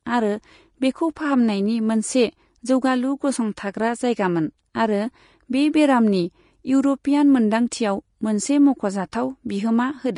आरो बेखौ फाहामनायनि मोनसे जौगालु गसंथाग्रा जायगामोन आरो बे बेरामनि इउर'पीयान मोन्दांथियाव मोनसे मख'जाथाव बिहोमा होदों।